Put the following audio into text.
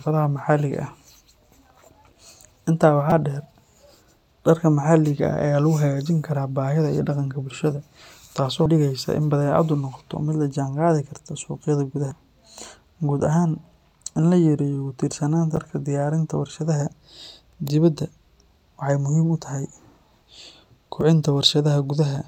xirfadaha maxaaliga ah. Intaad waxaa deer darka maxaaliga ahee lagu hagaajinkara bahida iyo daqanka bulshada taso kadigeysa in badecadu noqoto mid lajaanqadi karto suqyada gudaha. Guud axaan in layareeyo kutishanada darka diyaarinta warshadaha dibada waxey muhiim utahy kubcinta warshadaha gudaha